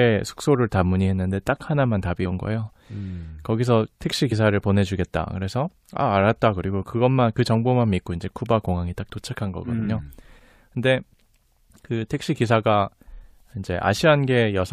개의 숙소를 다 문의했는데 딱 하나만 답이 온 거예요. 음. 거기서 택시 기사를 보내주겠다. 그래서 아 알았다. 그리고 그것만 그 정보만 믿고 이제 쿠바 공항에 딱 도착한 거거든요. 음. 근데 그 택시 기사가 이제 아시안계